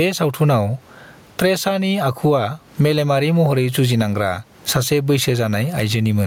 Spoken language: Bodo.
सावथुनाव त्रेसानि आखुआ मेलेमारि महरै जुजिनांग्रा सासे बैसो जानाय आयजोनिमोन।